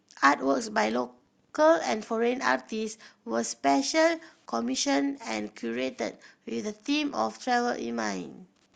artworks by local and foreign artist was special commissioned and curated with the theme of travel in mind